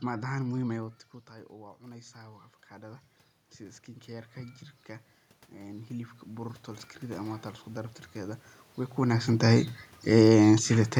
ahan muhim ayay kutahay waa cuneysa waa afacadadha, sidhi skin keyarka, jirka hilibka barurta oo liska ridayo ama hada lisku darayo laftirkeda, sidha